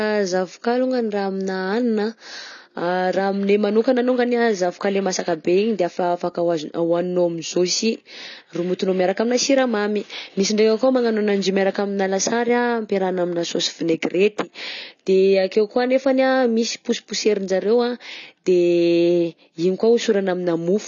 zavokà alongany raha aminà hanina, raha aminay manokana alongany anh zavokà lay masaka be igny tonga de afa afaka ho azo hohaninao am'zao si, romotinao miaraka aminà siramamy. _x000D_ Misy ndraika koa magnano ananjy io miaraka aminà lasary anh ampiarahana aminà saosy vinaigrety, de akeo koa anefany anh misy posiposerin-jareo anh de igny koa hosorana aminà mofo.